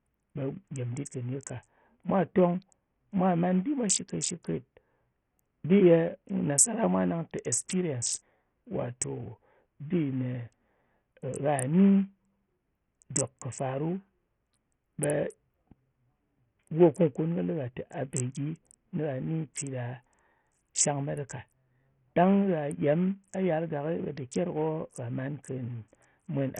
ɓe gyem dit kɨ ni ka. Mwa tòng, mwà man bi mwa shɨkēt-shɨkēt. Bi ye nasara mwa nang tē espiriyence, wàto bi nè gha ni dòk kɨ faru ɓe go kun-kun kɨ lɨ ngha teni gha be gyi, nɨ gha pi ɗa shang met ɗɨ ka. Ɗang gha gyem gha yal gakɨ ɓe daker ko gha man kèn en